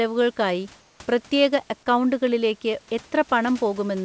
ചെലവുകൾക്കായി പ്രത്യേക അക്കൗണ്ടുകളിലേക്ക് എത്ര പണം പോകുമെന്ന്